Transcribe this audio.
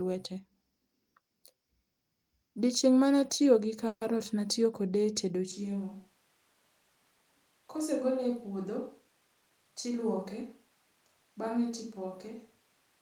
lwete. Odiechieng' ma natiyo kod karot natiyo kode e tedo chiemo. Kosegole e puodho tiluoke bang'e tipoke